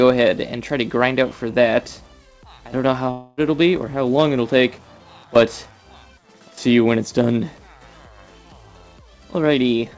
go ahead and try to grind out for that. I don't know how it'll be or how long it'll take, but see you when it's done. Alrighty,